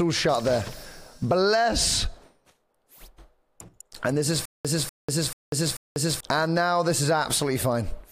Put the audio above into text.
all shut there. Bless. And this is And now this is absolutely fine.